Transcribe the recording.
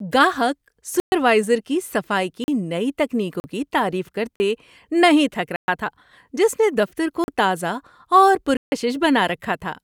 گاہک سپروائزر کی صفائی کی نئی تکنیکوں کی تعریف کرتے نہیں تھک رہا تھا جس نے دفتر کو تازہ اور پر کشش بنا رکھا تھا۔